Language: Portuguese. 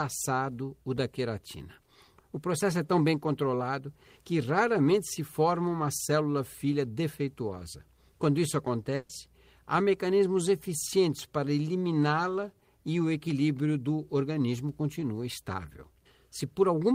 amordaçado o da queratina. O processo é tão bem controlado que raramente se forma uma célula filha defeituosa. Quando isso acontece, há mecanismos eficientes para eliminá-la e o equilíbrio do organismo continua estável. Se por alguma